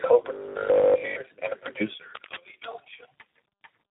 co-producer of "Cheers" and producer of "The Ellen Show".